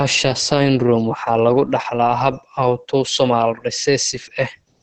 Usher syndrome waxaa lagu dhaxlaa hab autosomal recessive ah.